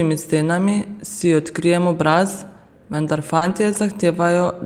stenami si odkrijem obraz, vendar fantje zahtevajo,